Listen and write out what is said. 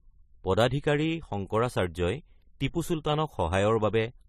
পদাধিকাৰী শংকৰাচাৰ্যই টিপু চুলতানক সহায়ৰ বাবে